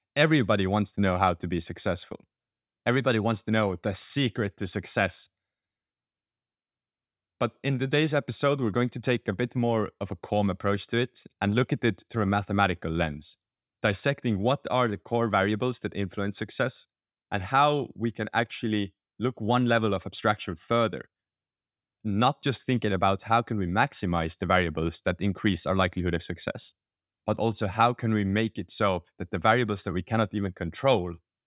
everybody wants to know how to be successful. Everybody wants to know the secret to success. But in today's episode, we're going to take a bit more of a calm approach to it and look at it through a mathematical lens, dissecting what are the core variables that influence success and how we can actually look one level of abstraction further not just thinking about how can we maximize the variables that increase our likelihood of success but also how can we make it so that the variables that we cannot even control